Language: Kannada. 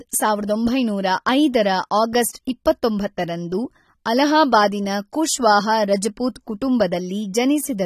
೧೯೦೫ರ ಆಗಸ್ಟ್ ೨೯ರಂದು ಅಲಹಾಬಾದಿನ ಕುಶ್ವಾಹ ರಜಪೂತ್ ಕುಟುಂಬದಲ್ಲಿ ಜನಿಸಿದರು.